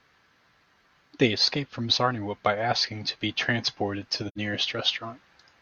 They escape from Zarniwoop by asking to be transported to the nearest restaurant.